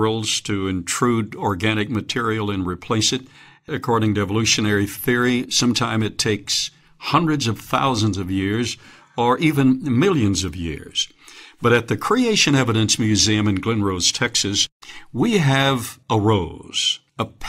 minerals to intrude organic material and replace it. According to evolutionary theory, sometimes it takes hundreds of thousands of years or even millions of years. But at the Creation Evidence Museum in Glen Rose, Texas, we have a rose, a